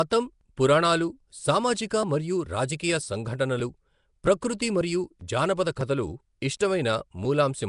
మతం, పురాణాలు, సామాజిక మరియు రాజకీయ సంఘటనలు, ప్రకృతి మరియు జానపద కథలు ఇష్టమైన మూలాంశములు.